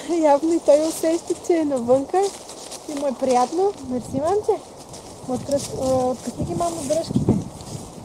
явно и той усеща, че е навънка и му е приятно. Мерси, мамче. Откъсни ги, мамо, дръжките.